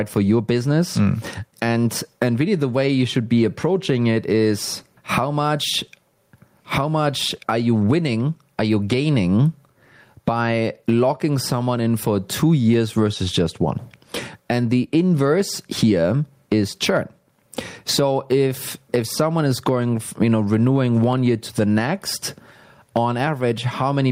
for your business? Mm and and really the way you should be approaching it is how much how much are you winning are you gaining by locking someone in for two years versus just one and the inverse here is churn so if if someone is going you know renewing one year to the next on average how many